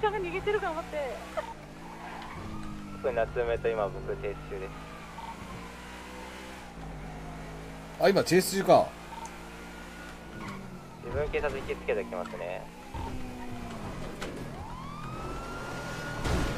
ちゃんが逃げてるから待って夏目と今僕停止中ですあ今停止中か自分警察行きつけてきますね